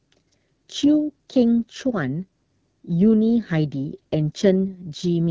Chew Kheng Chuan Yuni Hadi and Chen Zhiming